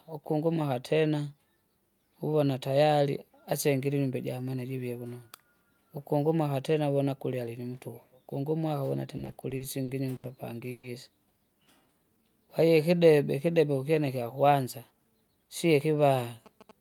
ukungumwaka tena, uvon atayari asengire inyumba ijamwana jivie vunonu. Ukungu umwaka tena vuna kulya lilimutuku kungumwaka unatena kulisingainyumba pangise. Kwahiyo ikidebe ikidebe kukyene kyakwanza, sio ikivaa.